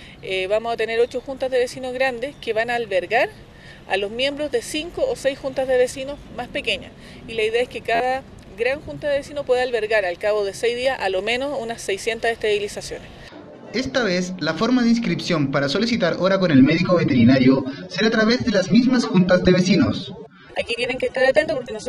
Eh, vamos a tener ocho juntas de vecinos grandes que van a albergar a los miembros de cinco o seis juntas de vecinos más pequeñas. Y la idea es que cada gran junta de vecinos pueda albergar al cabo de seis días a lo menos unas 600 esterilizaciones. Esta vez, la forma de inscripción para solicitar hora con el médico veterinario será a través de las mismas juntas de vecinos. Aquí tienen que estar atentos porque nosotros